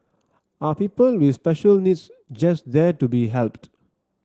are people with special needs just there to be helped